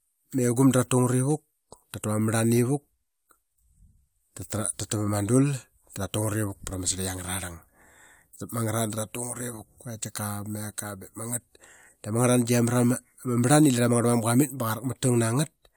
egum da magal da sa get ama marlan dep magat da ra tav ama dul saravanu savra ma sirlik angar ngar. Diip magat da qatika yia tu nagat ba yia ti ngat ip de magat da qiatit ta ma marlan i la ma ngarlmamga qarak matam ngat.